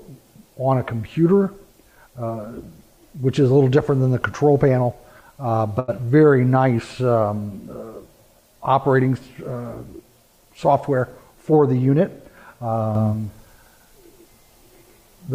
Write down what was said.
on a computer. Uh, which is a little different than the control panel, uh, but very nice um, uh, operating uh, software for the unit. Um, the machines